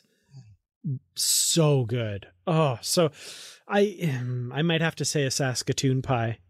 so good. Oh, so I I might have to say a Saskatoon pie